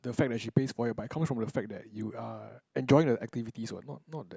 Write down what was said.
the fact that she pays for it but comes from the fact that you're enjoying the activities what not not that